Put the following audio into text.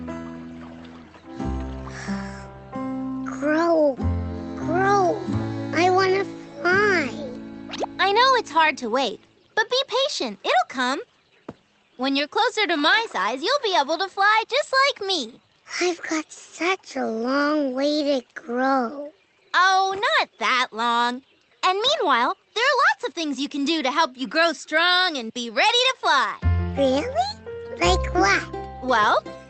grow, grow. I want to fly. I know it's hard to wait, but be patient. It'll come. When you're closer to my size, you'll be able to fly just like me. I've got such a long way to grow long. And meanwhile, there are lots of things you can do to help you grow strong and be ready to fly. Really? Like what? Well,